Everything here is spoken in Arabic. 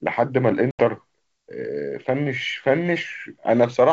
لحد ما الانتر آه، فنش فنش انا بصراحه